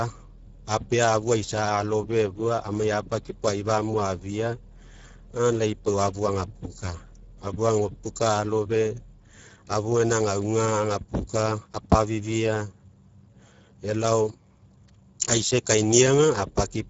apea afu aisa alofe afua amai apakipo aifa amuafia, ga lai pau afu agapuka, afu agapuka, afu agapuka alofe, afa gaina agauga, agapuka apafifia, elao aisa ekainiaga akakipo